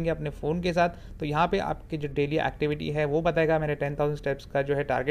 अपने फ़ोन के साथ तो यहाँ पर आपकी जो डेली एक्टिविटी है वो बताएगा मैंने टेन थाउजेंड स्टेप्स का जो है टारगेट